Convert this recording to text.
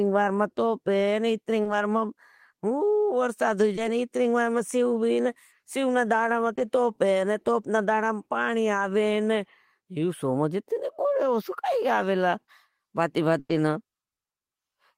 इत्रिंगवार में तोपे, इत्रिंगवार में वर्सा दुजेन, इत्रिंगवार में सिव भीन, सिवने दाड़ा में तोपे, तोपने दाड़ा में पानी आवेन। यू सोमजी तिने मुड़े हो, सुखाई गावेला बाती बाती नू।